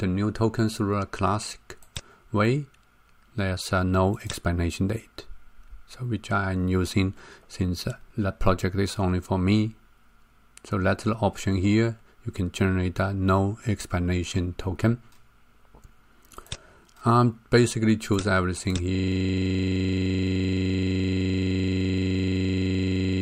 a new token through a classic way. There's uh, no explanation date. So which I'm using since uh, that project is only for me. So that's the option here. You can generate a no explanation token. I'm um, basically choose everything here